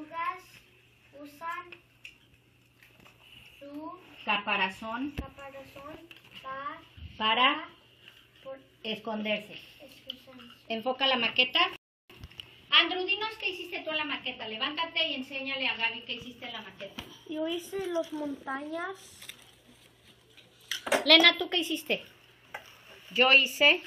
usan su caparazón, caparazón para, para Esconderse. Enfoca la maqueta. Andrew, dinos qué hiciste tú en la maqueta. Levántate y enséñale a Gaby qué hiciste en la maqueta. Yo hice los montañas. Lena, ¿tú qué hiciste? Yo hice.